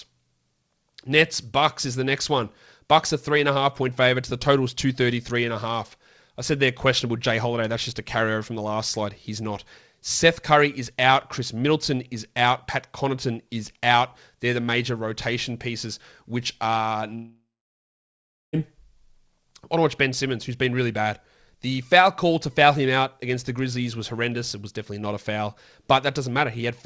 Nets, Bucks is the next one. Bucks are three and a half point favorites. The total's 233 and a half. I said they're questionable. Jay Holiday, that's just a carryover from the last slide. He's not. Seth Curry is out. Khris Middleton is out. Pat Connaughton is out. They're the major rotation pieces which are not game. I want to watch Ben Simmons, who's been really bad. The foul call to foul him out against the Grizzlies was horrendous. It was definitely not a foul, but that doesn't matter. He had